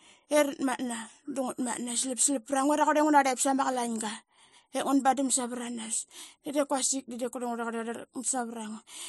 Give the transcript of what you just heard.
irat manta da ngut manta i slap slap pranguai raqurle ngunarlip sama qalainga ip ngun bandam savranas i diip quasik de diip rlaqarlak savrangua.